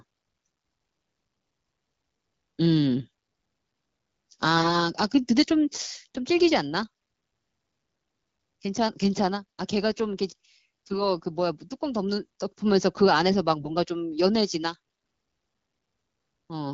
음. 아, 아, 그- 근데 좀, 좀 질기지 않나? 괜찮, 괜찮아? 아, 걔가 좀, 이렇게 그거, 그 뭐야, 뭐 뚜껑 덮는, 덮으면서 그 안에서 막 뭔가 좀 연해지나? 어.